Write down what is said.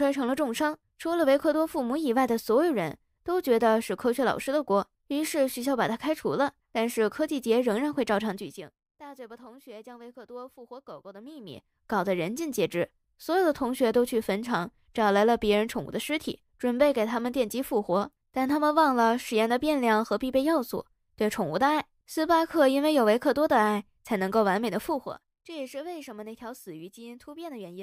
摔成了重伤。除了维克多父母以外的所有人都觉得是科学老师的锅，于是学校把他开除了。但是科技节仍然会照常举行。大嘴巴同学将维克多复活狗狗的秘密搞得人尽皆知，所有的同学都去坟场找来了别人宠物的尸体，准备给他们电击复活。但他们忘了实验的变量和必备要素——对宠物的爱。斯巴克因为有维克多的爱，才能够完美的复活。这也是为什么那条死鱼基因突变的原因。